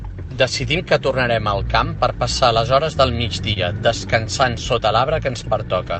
Decidim que tornarem al camp per passar les hores del migdia descansant sota l'arbre que ens pertoca.